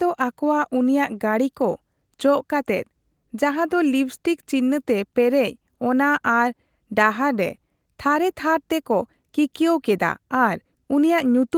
ᱫᱚ ᱟᱠᱚᱣᱟᱜ ᱩᱱᱤᱭᱟᱜ ᱜᱟᱺᱰᱤ ᱠᱚ ᱪᱚᱜ ᱠᱟᱛᱮᱫ, ᱡᱟᱦᱟᱸᱫᱚ ᱞᱤᱯᱤᱥᱴᱤᱠ ᱪᱤᱱᱦᱟᱹ ᱛᱮ ᱯᱮᱨᱮᱡ ᱚᱱᱟ ᱟᱨ ᱰᱟᱦᱟᱨ ᱨᱮ ᱛᱷᱟᱨᱮᱛᱷᱟᱨ ᱛᱮ ᱠᱚ ᱠᱤᱠᱣᱟᱹᱣ ᱠᱮᱫᱟ ᱟᱨ ᱩᱱᱤᱭᱟᱜ ᱧᱩᱛᱩᱢ